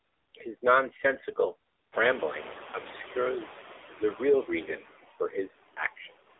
His nonsensical rambling obscures the real reason for his actions.